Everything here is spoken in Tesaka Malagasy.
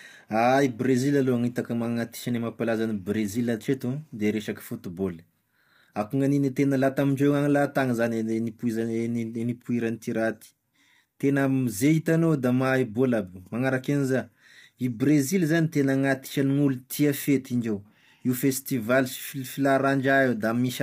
Ah i Brezily aloha gn'hitako magnaty isagne mampalaza an'i Brezila hatreto de ny resaky football, akoa gnagne ny tena laha tamindreo lahatany, zany gny- nipozan- nipoiran'ity raha ty, tena ze hitanao da mahay bôly aby, magnaraky an'iza, i Brezily zany tena agnaty isan'olo tia fety indreo, ity festivaly sy filaharan(draha io da misy